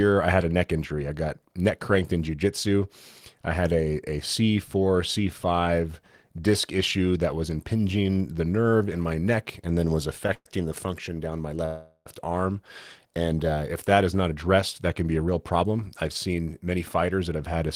year, I had a neck injury. I got neck cranked in jujitsu. I had a, a C4, C5 disc issue that was impinging the nerve in my neck and then was affecting the function down my left arm. And uh, if that is not addressed, that can be a real problem. I've seen many fighters that have had a